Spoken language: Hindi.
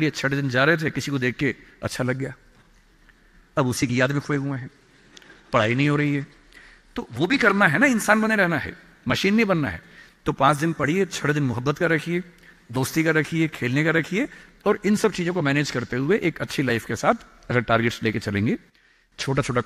लिए छठे दिन जा रहे थे किसी को देख के अच्छा लग गया अब उसी की याद में खोए हुए हैं पढ़ाई नहीं हो रही है तो वो भी करना है ना इंसान बने रहना है मशीन नहीं बनना है तो पाँच दिन पढ़िए छठे दिन मोहब्बत का रखिए दोस्ती का रखिए खेलने का रखिए और इन सब चीज़ों को मैनेज करते हुए एक अच्छी लाइफ के साथ अगर टारगेट्स लेके चलेंगे छोटा छोटा